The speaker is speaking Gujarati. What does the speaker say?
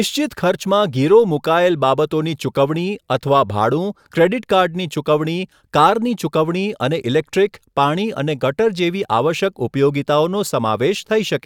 નિશ્ચિત ખર્ચમાં ગીરો મુકાયેલ બાબતોની ચૂકવણી અથવા ભાડું, ક્રેડિટ કાર્ડની ચૂકવણી, કારની ચૂકવણી અને ઇલેક્ટ્રિક, પાણી અને ગટર જેવી આવશ્યક ઉપયોગિતાઓનો સમાવેશ થઈ શકે